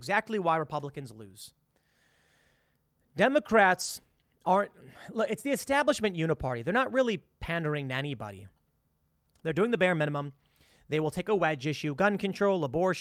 exactly why Republicans lose. Democrats aren't, look, it's the establishment uniparty. They're not really pandering to anybody. They're doing the bare minimum. They will take a wedge issue, gun control, abortion,